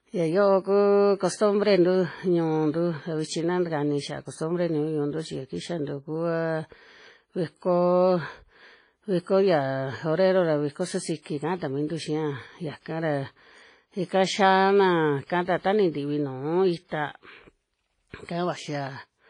Ya yoo ku costumbre ntu ñu'untu ra, vichi na takani xiaa costumbre ñu'untu chi ya kixantu kuva vikoo, viko ya fabrero ra viko sasiki kaa ta miintu xia yaka ra, ika xiaana ka ta taa ni ntivi nuu ita, ka vaxia